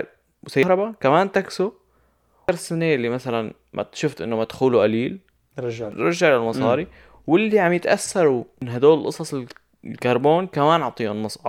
وسيارة كهرباء كمان تكسو سنة اللي مثلا ما شفت انه مدخوله قليل رجع رجع المصاري واللي عم يتأثروا هدول قصص الكربون كمان اعطيهم مص...